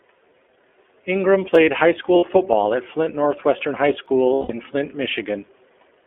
Ingram played high school football at Flint Northwestern High School in Flint, Michigan.